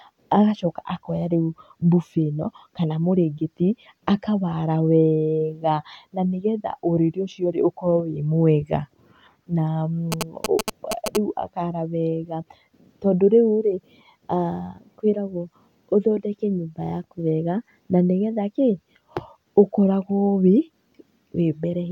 agacoka akoya rĩu buffet ĩno kana murengeti akawara wega na nĩgetha ũrĩrĩ ũcio rĩ ũkorwo wĩ mwega. Na rĩu akara wega tondũ rĩu rĩ, kwĩragwo ũthondeke nyũmba yaku wega na nĩgetha kĩ? Ũkoragwo wĩ, wĩ mbere